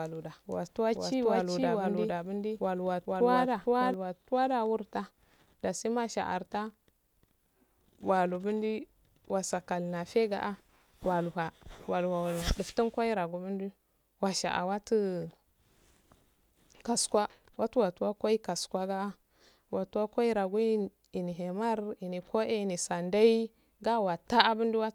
watawa chwaluwa mundi waluwa diwada wuluwa duwan wurta dasi masha arttah hjalu gi wasakal napega ah walu ofduttun kweragu nd ash wattu kasuwa wattu kasuwa watu wattuwa ka kkasuwa ga ha doi koiragi ihine himmar ihine sandda ye ga wa tta un